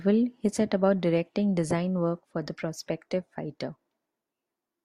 he set about directing design work for the prospective fighter.